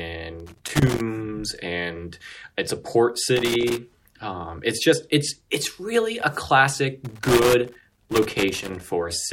and tombs, and it's a port city. Um, it's just it's it's really a classic good location for a